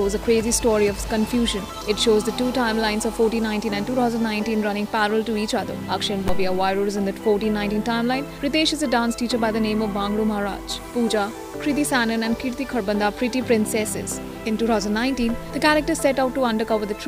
a crazy story of confusion. It shows the two timelines of 1419 and 2019 running parallel to each other. Akshay and Bobby are warriors in the 1419 timeline. Riteish is a dance teacher by the name of Bangdu Maharaj. Pooja, Kriti Sanon and Kirti Kharbanda are pretty princesses. In 2019, the characters set out to undercover the